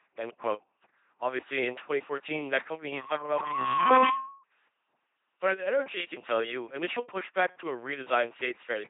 End quote. Obviously, in 2014, that company he's talking about is Twitch. But as NRG can tell you, initial pushback to a redesign fades fairly